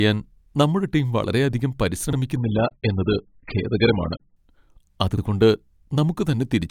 ചെയ്യാൻ നമ്മുടെ ടീം വളരെയധികം പരിശ്രമിക്കുന്നില്ല എന്നത് ഖേദകരമാണ്, അത് കൊണ്ട് നമുക്ക് തന്നെ